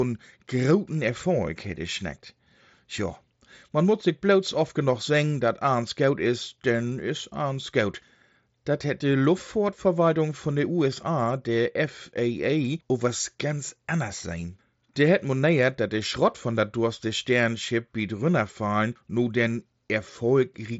groten Erfolg hätte schnackt. Tja, man muss sich bloß oft genug singen, dat Arn Scout ist, denn is Arn Scout. Dat hätte Luftfahrtverwaltung von der USA, der FAA, overs ganz anders sein. Der het monéiert, dat de Schrott von dat durste Sternschip biet rünnefallen, nu den erfolgreichen